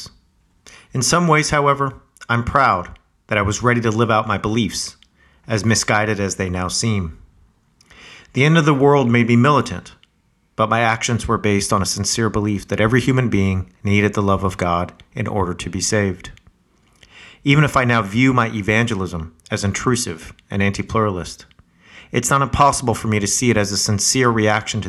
In some ways, however, I'm proud that I was ready to live out my beliefs, as misguided as they now seem. The end of the world made me militant, but my actions were based on a sincere belief that every human being needed the love of God in order to be saved. Even if I now view my evangelism as intrusive and anti pluralist, it's not impossible for me to see it as a sincere reaction to